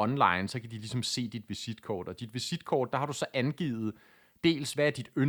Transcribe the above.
online, så kan de ligesom se dit visitkort, og dit visitkort, der har du så angivet, dels hvad er dit